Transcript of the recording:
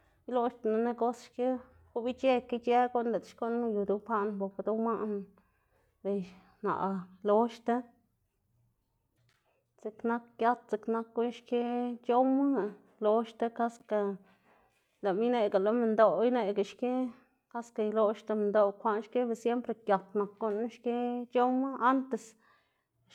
iloxdná lo negosio xki, gobic̲h̲ekga ic̲h̲ë guꞌn diꞌltsa xkuꞌn uyu duwpaꞌná bokga duwmaꞌná, ber naꞌ loxda dziꞌk nak giat dziꞌk nak guꞌn xki c̲h̲owmaga loxda kasga lëꞌma ineꞌga lo minndoꞌ ineꞌga xki, kaske iloꞌxda minndoꞌ bekwaꞌn xki siempre giat nak guꞌn xki c̲h̲owma antes